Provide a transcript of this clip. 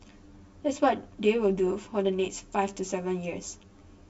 that's what they will do for the next five to seven years